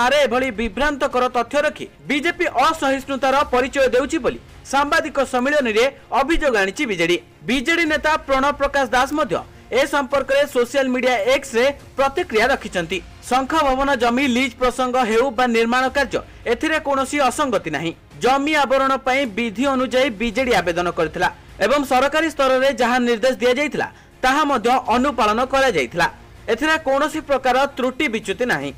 ନାଁରେ ଏଭଳି ବିଭ୍ରାନ୍ତକର ତଥ୍ୟ ରଖି ବିଜେପି ଅସହିଷ୍ଣୁତାର ପରିଚୟ ଦେଉଛି ବୋଲି ସାମ୍ବାଦିକ ସମ୍ମିଳନୀରେ ଅଭିଯୋଗ ଆଣିଛି ବିଜେଡି ବିଜେଡି ନେତା ପ୍ରଣବ ପ୍ରକାଶ ଦାସ ମଧ୍ୟ এ সম্পর্কে সোশিয়াল মিডিয়া এক্সরে প্রতিক্রিয়া রাখি শঙ্খ ভবন জমি লিজ প্রসঙ্গ হেউ বা নির্মাণ কার্য এথিরে কোণী অসঙ্গতি না জমি আবরণ পাই বিধি অনুযায়ী বিজেডি আবেদন করেছিলা এবং সরকারি স্তরের যা নির্দেশ দিয়ে যাই তাহা মধ্য অনুপালন করা যাইছিলা এথিরে কোণী প্রকার ত্রুটি বিচ্যুতি না